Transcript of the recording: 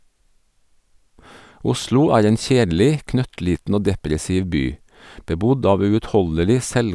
Oslo er en kjedelig, knøttliten og depressiv by, bebodd av uutholdelig